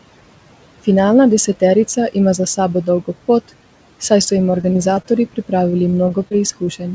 Finalna deseterica ima za sabo dolgo pot, saj so jim organizatorji pripravili mnogo preizkušenj.